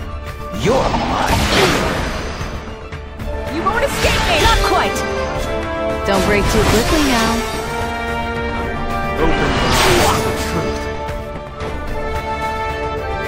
You're mine. You won't escape me. Not quite. Don't break too quickly now.